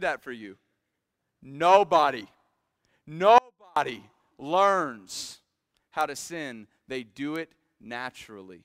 that for you? Nobody. Nobody learns how to sin, they do it naturally.